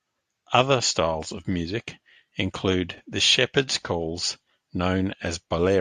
Other styles of music include the shepherd's calls known as ballero.